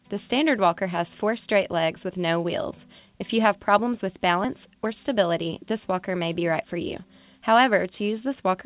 The standard walker has four straight legs with no wheels. If you have problems with balance or stability, this walker may be right for you. However, to use this walker